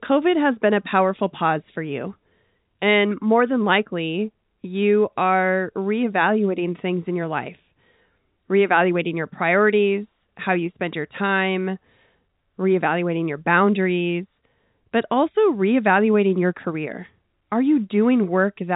COVID has been a powerful pause for you. And more than likely, you are reevaluating things in your life, reevaluating your priorities, how you spend your time, reevaluating your boundaries, but also reevaluating your career. Are you doing work that